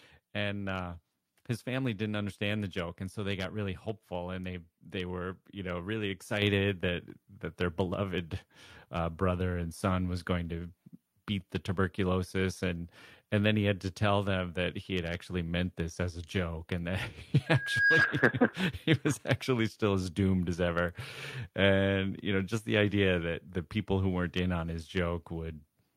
And, uh, his family didn't understand the joke and so they got really hopeful and they they were you know really excited that that their beloved uh, brother and son was going to beat the tuberculosis and and then he had to tell them that he had actually meant this as a joke and that he actually he was actually still as doomed as ever and you know just the idea that the people who weren't in on his joke would